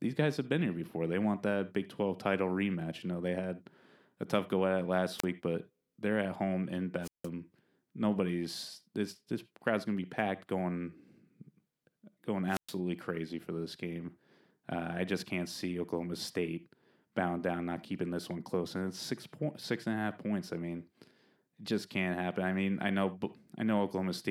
these guys have been here before. They want that Big Twelve title rematch. You know, they had a tough go at it last week, but they're at home in Bedlam. Nobody's this this crowd's gonna be packed, going going absolutely crazy for this game. Uh, I just can't see Oklahoma State bound down, not keeping this one close. And it's six point six and a half points. I mean, it just can't happen. I mean, I know I know Oklahoma State's